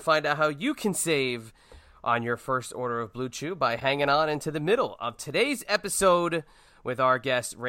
find out how you can save on your first order of Blue Chew by hanging on into the middle of today's episode with our guest